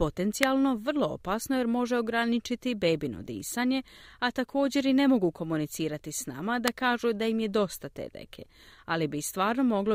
potencijalno vrlo opasno jer može ograničiti bebino disanje, a također i ne mogu komunicirati s nama da kažu da im je dosta te deke, ali bi stvarno moglo